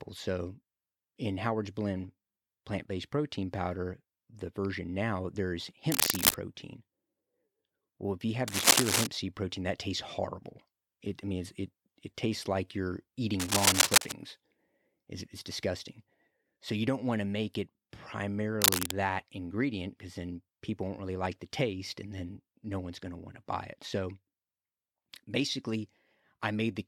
So in Howard's Blend plant based protein powder, the version now, there's hemp seed protein. Well, if you have just pure hemp seed protein, that tastes horrible. It, I mean, it it tastes like you're eating lawn clippings. It's, it's disgusting. So you don't want to make it primarily that ingredient because then people won't really like the taste and then no one's going to want to buy it. So basically, I made the